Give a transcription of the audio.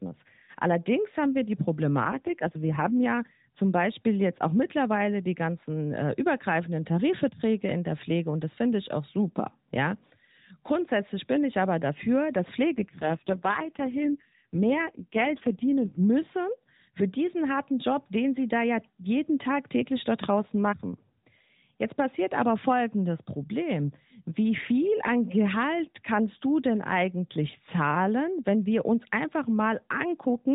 Allerdings haben wir die Problematik, also wir haben ja zum Beispiel jetzt auch mittlerweile die ganzen äh, übergreifenden Tarifverträge in der Pflege und das finde ich auch super, ja. Grundsätzlich bin ich aber dafür, dass Pflegekräfte weiterhin mehr Geld verdienen müssen für diesen harten Job, den sie da ja jeden Tag täglich da draußen machen. Jetzt passiert aber folgendes Problem. Wie viel an Gehalt kannst du denn eigentlich zahlen, wenn wir uns einfach mal angucken,